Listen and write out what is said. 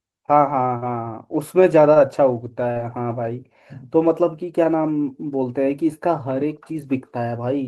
हाँ हाँ हाँ उसमें ज़्यादा अच्छा उगता है हाँ भाई तो मतलब कि क्या नाम बोलते हैं कि इसका हर एक चीज़ बिकता है भाई